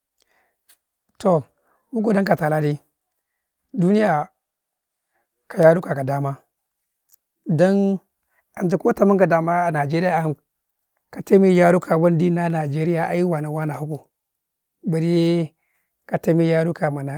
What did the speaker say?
﻿Toh mun godankau atala dai, duniya ka yaruka ka dama dan ancai ko tamanka a najeriya 'yam ka tame ya ruka wen ɗi, na najeria ai wane wane aboo, barey ka tame yaruka ma na